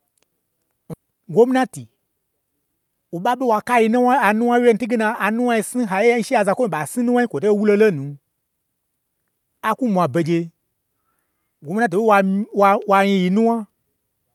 bagwomnati, wo ɓa ɓe wa kayi, wa kaya nuwna wye, n twuge na anuwna nyi sni n haiye, she ya lakwoi ɓein ɓa sni nuwna nyi kwo to wu lo lonu, akwu mwa begye gwomnati n wanwa nyiyi nu wna,